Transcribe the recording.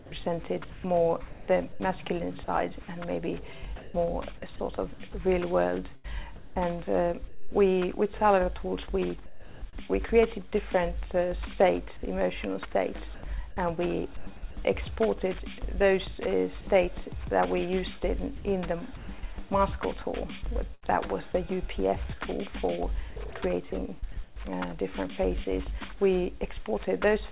represented more the masculine side and maybe more sort of real world. And uh, we, with SALERO tools, we we created different uh, states, emotional states, and we exported those uh, states that we used in, in the Maskell tool. That was the UPF tool for creating uh, different faces. We exported those